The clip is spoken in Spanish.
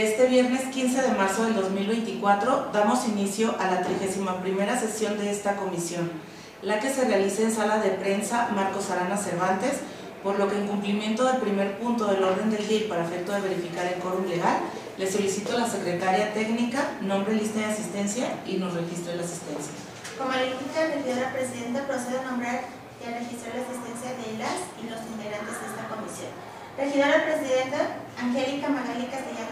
este viernes 15 de marzo del 2024 damos inicio a la 31 sesión de esta comisión, la que se realiza en Sala de Prensa Marcos Arana Cervantes, por lo que en cumplimiento del primer punto del orden del día y para efecto de verificar el quórum legal, le solicito a la secretaria técnica nombre, lista de asistencia y nos registre la asistencia. Como le indica la presidenta, procedo a nombrar y a registrar la asistencia de las y los integrantes de esta comisión. Regidora Presidenta, Angélica Magali Castellano